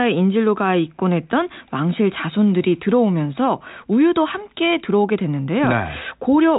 인질로 가 있곤 했던 왕실 자손들이 물질이 들어오면서 우유도 함께 들어오게 됐는데요. 네. 고려